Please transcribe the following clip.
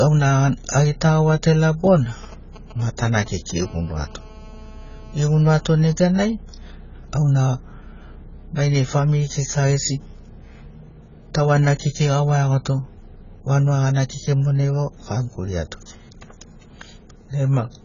auna agita gauato ela bona matana kekei egunuato egunuato neganai auna mainai famiri kika gesi tauanina kekei auwai iagoto vanuga gana kekei monai vau ga guriato kekei nai ma